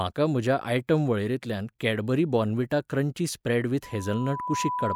म्हाका म्हज्या आयटम वळेरेंतल्यान Cadbury Bournvita crunchy spread with hazelnut कुशीक काडपाक